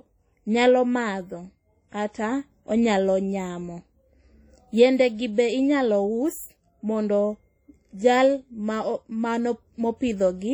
nyalo madho, kata onyalo nyamo. Yiende gi be inyalo us mondo jal ma mopidho gi